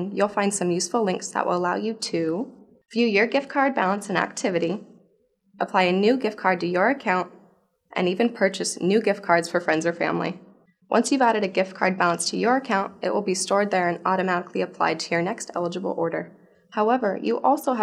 you'll find some useful links that will allow you to view your gift card balance and activity, apply a new gift card to your account, and even purchase new gift cards for friends or family. Once you've added a gift card balance to your account, it will be stored there and automatically applied to your next eligible order. However, you also have